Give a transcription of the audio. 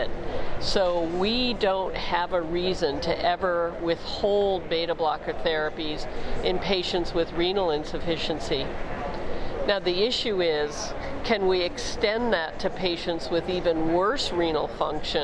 So we don't have a reason to ever withhold beta blocker therapies in patients with renal insufficiency. Now the issue is, can we extend that to patients with even worse renal function?